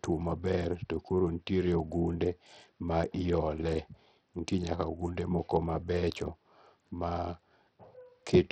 maber to koro nitiere ogunde ma iyole, nitiere ogunde moko mabecho maketo